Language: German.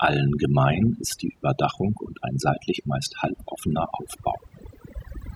Allen gemein ist die Überdachung und ein seitlich meist halboffener Aufbau.